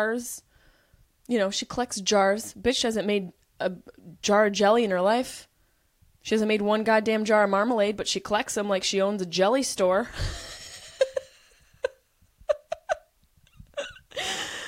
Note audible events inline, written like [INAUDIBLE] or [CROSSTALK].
jars. You know, she collects jars. Bitch hasn't made a jar of jelly in her life. She hasn't made one goddamn jar of marmalade, but she collects them like she owns a jelly store. [LAUGHS]